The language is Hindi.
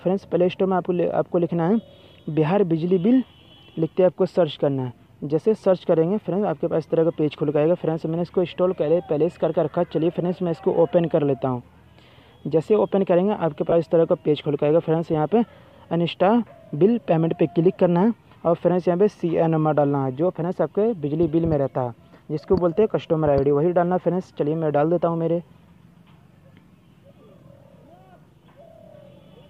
फ्रेंड्स प्ले स्टोर में आपको आपको लिखना है बिहार बिजली बिल लिखते आपको सर्च करना है जैसे सर्च करेंगे फ्रेंड्स आपके पास इस तरह का पेज खुल गएगा फ्रेंड्स मैंने इसको इंस्टॉल कर पहले से करके रखा चलिए फ्रेंड्स मैं इसको ओपन कर लेता हूँ जैसे ओपन करेंगे आपके पास इस तरह का पेज खुल गएगा फ्रेंड्स यहाँ पर अनिस्टा बिल पेमेंट पे क्लिक करना है और फ्रेंड्स यहाँ पे सी ए नंबर डालना है जो फ्रेंड्स आपके बिजली बिल में रहता है जिसको बोलते हैं कस्टमर आईडी वही डालना फ्रेंड्स चलिए मैं डाल देता हूँ मेरे